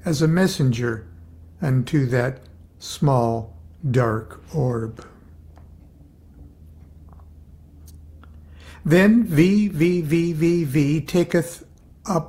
as a messenger unto that small dark orb. Then V, V, V, V, V taketh up